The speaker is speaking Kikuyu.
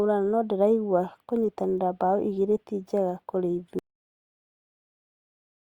kũhũrana , nũndĩraigua gũnyitanĩra bao igĩrĩ tĩ njega kũrĩithuĩ,"akiuga